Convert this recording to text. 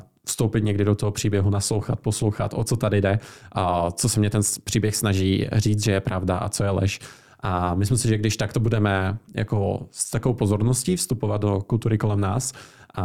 vstoupit někdy do toho příběhu, naslouchat, poslouchat, o co tady jde, a co se mě ten příběh snaží říct, že je pravda a co je lež. A myslím si, že když takto budeme jako s takovou pozorností vstupovat do kultury kolem nás